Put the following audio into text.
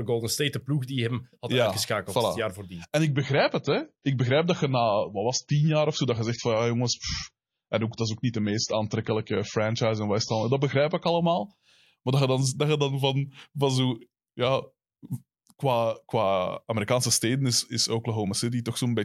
Golden State, de ploeg die hem had uitgeschakeld voilà. het jaar die. En ik begrijp het, hè. Ik begrijp dat je na, wat was tien jaar of zo, dat je zegt van, ja jongens, en ook, dat is ook niet de meest aantrekkelijke franchise en staan. Dat begrijp ik allemaal. Maar dat je dan, dat je dan van, van zo, ja, qua, qua Amerikaanse steden is, is Oklahoma City toch zo'n